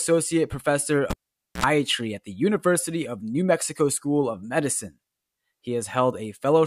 associate professor of psychiatry at the University of New Mexico School of Medicine. He has held a fellowship